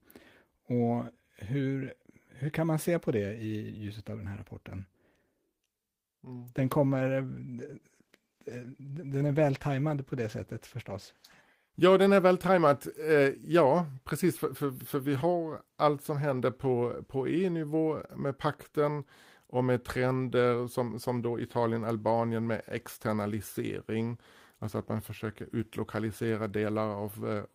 och hur, hur kan man se på det i ljuset av den här rapporten? Mm. Den kommer, Eh, den är väl tajmad på det sättet förstås. Ja, den är väl tajmat. Eh, ja, precis, för, för, för, vi har allt som händer på, på EU-nivå med pakten och med trender som, som då Italien, Albanien med externalisering. Alltså att man försöker utlokalisera delar av, eh,